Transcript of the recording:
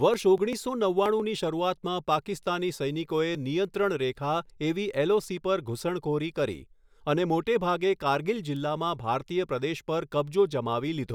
વર્ષ ઓગણીસો નવ્વાણુંની શરૂઆતમાં પાકિસ્તાની સૈનિકોએ નિયંત્રણ રેખા એવી એલઓસી પર ઘૂસણખોરી કરી અને મોટેભાગે કારગિલ જિલ્લામાં ભારતીય પ્રદેશ પર કબજો જમાવી લીધો.